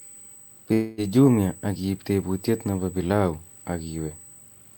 pirjin jumia ak iib tebutiet nebo pilau ak iwe